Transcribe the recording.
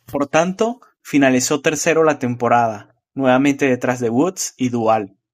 Por tanto, finalizó tercero en la temporada, nuevamente detrás de Woods y Duval.